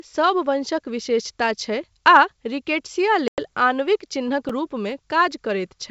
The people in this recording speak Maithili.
सब वंशक विशेषता छै आ रिकेट्सिया लेल आणविक चिह्नक रूपमे काज करैत